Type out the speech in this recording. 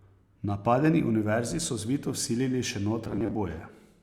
Napadeni univerzi so zvito vsilili še notranje boje.